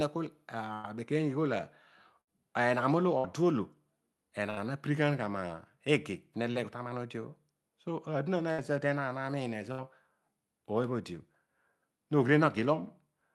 õ. Abekeiy ighol kua enaan olo odu olo enaan na pirigham gha migi ta loor odi. So adon ana miin ezo õoy obho odi no giliom.